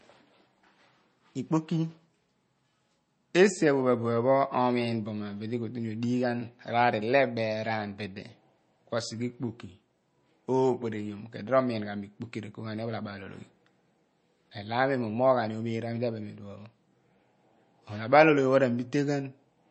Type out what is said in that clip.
ikpokri esi awe abue pho omiin bo mo esidi ko tue odighi ghen raar ile beraann bidi ku osighe ikpoki okpereghiom ku edi romin ghan mi ikpoki reko ghaani opha labal oleghi elami mi umoghn amoghani omeraam dio bem iduo pho ophalabal ologhi pho ramita ghan